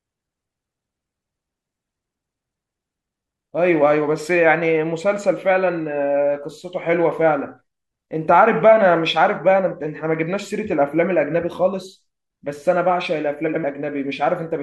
ايوه ايوه بس يعني مسلسل فعلا آه، قصته حلوه فعلا انت عارف بقى انا مش عارف بقى انا احنا ما جبناش سيره الافلام الاجنبي خالص بس انا بعشق الافلام الاجنبي مش عارف انت